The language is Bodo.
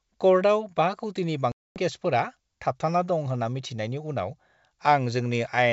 क'र्टआव 5 कौटिनि केसफोरा थाबथाना दं होन्ना मिथिनायनि उनाव आं जोंनि